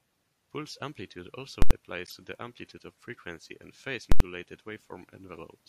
Pulse amplitude also applies to the amplitude of frequency- and phase-modulated waveform envelopes.